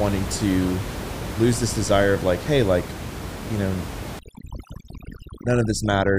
wanting to lose this desire of like, hey, like, you know, none of this matters.